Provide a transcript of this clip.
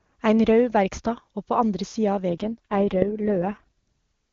Ein raud verkstad og på andre sida av vegen, ei raud løe.